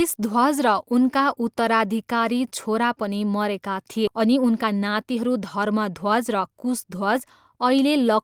वृषध्वज र उनका उत्तराधिकारी छोरा पनि मरेका थिए अनि उनका नातिहरू धर्मध्वज र कुशध्वज अहिले